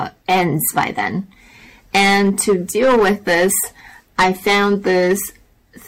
ends by then. And to deal with this, I found this